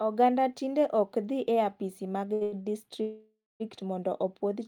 Oganda tinde ok dhi e apisismag distrikt mondo opuoth